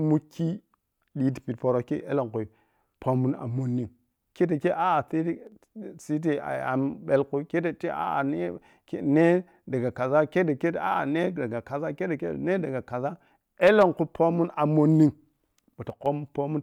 mukki dii tipidi porokei ellenkhui poh mun amonnim kei tah kei siti a’m ɓeku-kei ta kei neh daga kaza. Kei ta kei nadaga kaza kei ta kei neh daga kaza ellonkho poh mun amonnim mahta pohmun